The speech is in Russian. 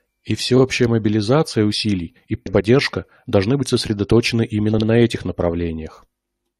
И всеобщая мобилизация усилий и поддержка должны быть сосредоточены именно на этих направлениях.